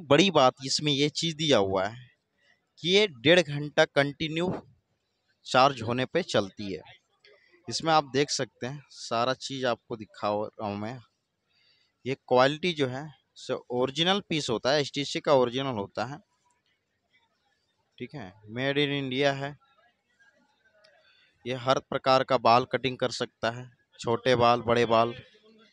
बड़ी बात इसमें यह चीज़ दिया हुआ है कि ये डेढ़ घंटा कंटिन्यू चार्ज होने पे चलती है इसमें आप देख सकते हैं सारा चीज़ आपको दिखा रहा हूँ मैं ये क्वालिटी जो है सो ओरिजिनल पीस होता है एस का ओरिजिनल होता है ठीक है मेड इन इंडिया है ये हर प्रकार का बाल कटिंग कर सकता है छोटे बाल बड़े बाल